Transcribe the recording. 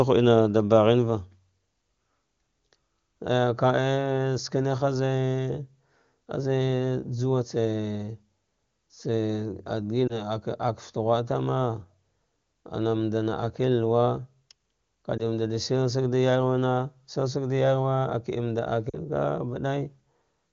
hunanva aikakal shikina haze aze juwatsa tsa adile aka ak fatu ghida tama, anamanda akel luwa kadamed sayesag ɗa yanwana, sayaag da yarwa awujel mamɗɗ akel gabaday